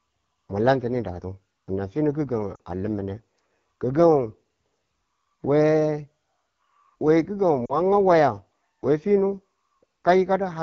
mu lan tini datu nang finu gi̱gang a li̱mine. gi̱gang we gi̱gang mwa nga waya we finu a